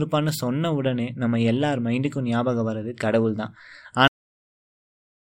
இருப்பான்னு சொன்ன உடனே நம்ம எல்லார் மைண்டுக்கும் ஞாபகம் வர்றது கடவுள் தான்